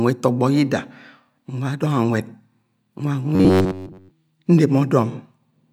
ẹtọgbọ yida nwa dọng-a nwẹd nwa nwi nreme ọdọm